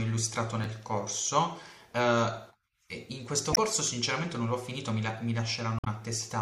illustrato nel corso. Eh, e in questo corso, sinceramente, non l'ho finito, mi, la- mi lasceranno attestato